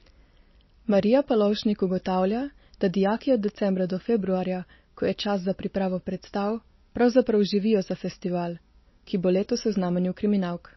Marija Palovšnik ugotavlja, da dijaki od decembra do februarja, ko je čas za pripravo predstav, pravzaprav živijo za festival, ki bo letos v znamenju kriminalk.